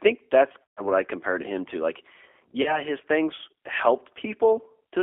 think that's kind what I compared him to. Like, yeah, his things helped people to